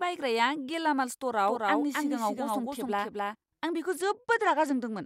बायग्राया गेलामाल स्ट'रआव आंनि सिगाङाव गसंथेब्ला आं बिखौ जोबोद रागा जोंदोंमोन!